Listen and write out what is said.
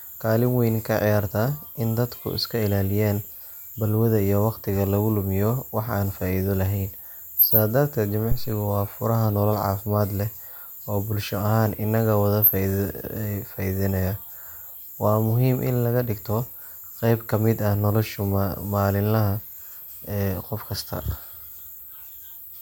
kalin wen kaciyarta in dadka iskailaliyan balwada iyo wagtiga lagulumiyo wax aan faida lexen, saa dartet jimicsigu wa furaha nolol cafimad leh, oo bulshada ahan inago faidanayo, wa muxiim in lagadigto keqb kamid ah noloshu malin laha ee gofkasta.